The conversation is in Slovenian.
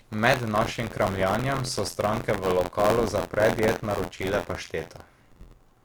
Med našim kramljanjem so stranke v lokalu za predjed naročile pašteto.